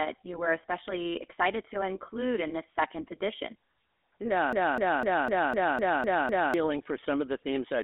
that you were especially excited to include in this second edition? Yeah, feeling for some of the themes I